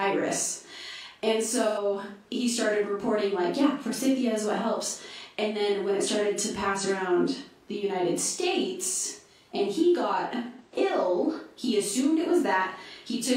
virus. And so he started reporting, like, yeah, Forsythia is what helps. And then when it started to pass around the United States, and he got ill. He assumed it was that. He took